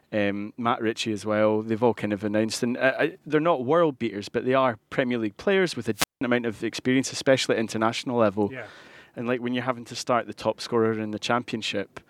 um, Matt Ritchie as well. They've all kind of announced, and uh, they're not world beaters, but they are Premier League players with a amount of experience, especially at international level. Yeah. And like when you're having to start the top scorer in the championship,